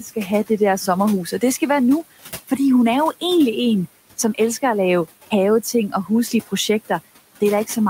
skal have det der sommerhus, og det skal være nu, fordi hun er jo egentlig en, som elsker at lave haveting og huslige projekter, og det er der ikke så